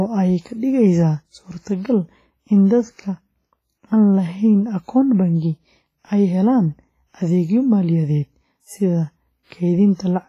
ay ka dhigeysaa suurtagal in dadka aan lahayn akoon bangi ay helaan adeegyo maaliyadeed sida kaydinta